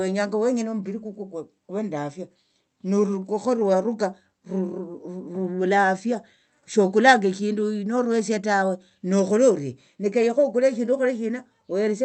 niwenyanga wenyene omumbiri kukwo kuve nende afia norukokho ruwaruka ruvula afia shokulanga edhindu noruhesia tawe nokhole orie nekenyekha okule eshindu okhole shina oheresie